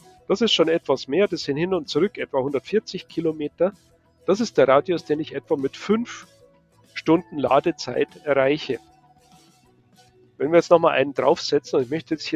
Das ist schon etwas mehr. Das sind hin und zurück etwa 140 Kilometer. Das ist der Radius, den ich etwa mit 5 Stunden Ladezeit erreiche. Wenn wir jetzt nochmal einen draufsetzen, und ich möchte jetzt